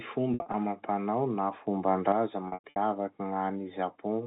fomba amam-panao na fomban-draza mampiavaky gn'any Japon